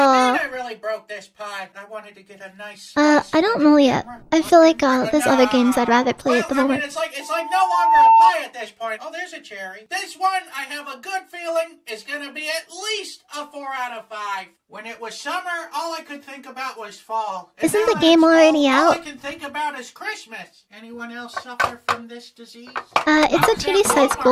I, I oh. really broke this I wanted to get a nice. Uh, I don't know yet. Uh, I feel like uh, there's other games I'd rather play well, at the moment. I mean, it's like it's like no longer a pie at this point. Oh, there's a cherry. This one, I have a good feeling, is gonna be at least a four out of five. When it was summer, all I could think about was fall. And Isn't the game already fall, out? All I can think about is Christmas. Anyone else suffer from this disease? Uh, it's a 2D side scroller,